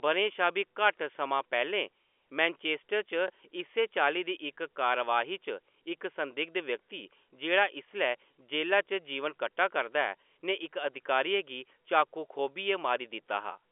बʼरें शा बी घट्ट समां पैह्‌‌‌लें मैनचेस्टर च इस्सै चाल्ली दी इक कार्यवाही च इक संदिग्ध व्यक्ति, जेह्‌‌ड़ा इसलै जेह्‌ला च जीवन कट्टा करदा ऐ, ने इक अधिकारी गी चाकू घोंपियै मारी दित्ता हा।